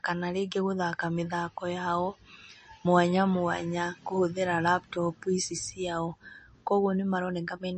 kana rĩngĩ gũthaka mĩthako yao mwanya mwanya kũhũthĩra laptop ici ciao, kwoguo nĩ maroneka mena